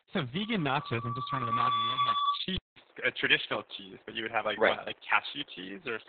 So vegan nachos, I'm just trying to imagine you don't have cheese, a traditional cheese, but you would have like right. what, like cashew cheese or some